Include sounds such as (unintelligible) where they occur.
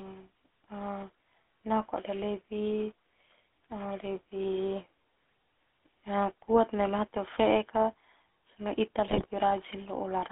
lebih (unintelligible) kuat neme hataholi feek sona ita harus olahraga.